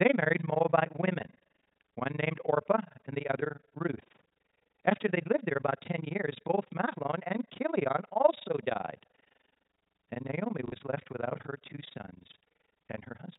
They married Moabite women one named Orpah and the other Ruth. After they'd lived there about 10 years, both Mahlon and Kilion also died. And Naomi was left without her two sons and her husband.